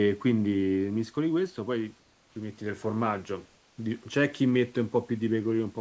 quindi miscoli questo, poi ci metti del formaggio. Di- C'è chi mette un po' più di pecorino, un po'